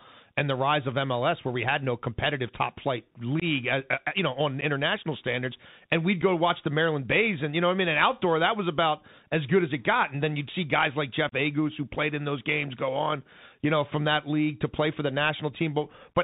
and the rise of MLS where we had no competitive top flight league, uh, uh, you know, on international standards, and we'd go watch the Maryland Bays, and you know, I mean, an outdoor that was about as good as it got, and then you'd see guys like Jeff Agoos who played in those games go on, you know, from that league to play for the national team. But but